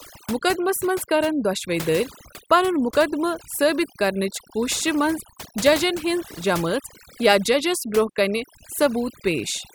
مقدمس منٛز کَرن دۄشوَے دٔرۍ پَنُن مُقدمہٕ ثٲبت کرنچ کوششِہ منٛز جَجن ہنٛز جمٲژ یا جَجس برٛونٛہہ کنہِ ثبوت پیش۔